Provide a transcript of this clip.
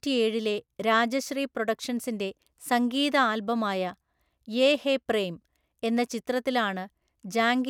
രാജശ്രീ പ്രൊഡക്ഷൻസിന്റെ സംഗീത ആൽബമായ 'യേ ഹേ പ്രേം' എന്ന ചിത്രത്തിലാണ്